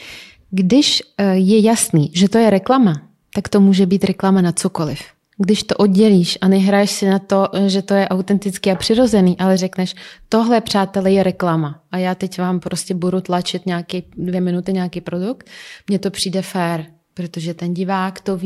když je jasný, že to je reklama, tak to může být reklama na cokoliv když to oddělíš a nehraješ si na to, že to je autentický a přirozený, ale řekneš, tohle, přátelé, je reklama a já teď vám prostě budu tlačit nějaký, dvě minuty nějaký produkt, mně to přijde fér, protože ten divák to